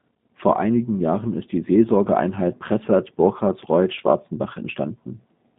Vor einigen Jahren ist die Seelsorgeeinheit Pressath-Burkhardsreuth-Schwarzenbach entstanden.